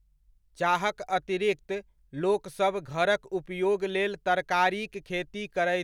चाहक अतिरिक्त लोकसब घरक उपयोग लेल तरकारीक खेती करैत